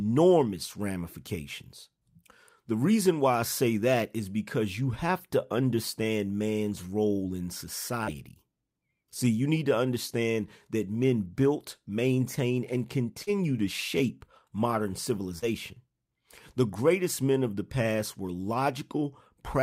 enormous ramifications. The reason why I say that is because you have to understand man's role in society. See, you need to understand that men built, maintain, and continue to shape modern civilization. The greatest men of the past were logical,